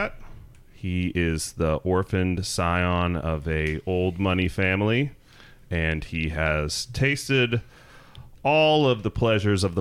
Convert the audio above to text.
He is the orphaned scion of a old money family, and he has tasted all of the pleasures of the